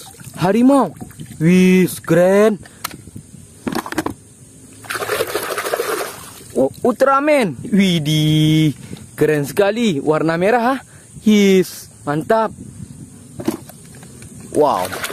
harimau. Wih, keren. Ultraman. Widih, keren sekali. Warna merah, ha? Ah. Yes, mantap. Wow.